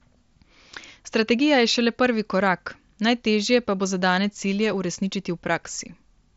Strategija je šele prvi korak, najtežje pa bo zadane cilje uresničiti v praksi.